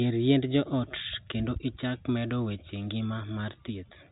Gor yiend jo ot kendo ichak medo weche ngimagi mar thieth.